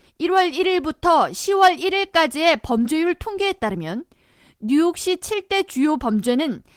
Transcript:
1월 1일부터 10월 1일까지의 범죄율 통계에 따르면 뉴욕시 7대 주요 범죄는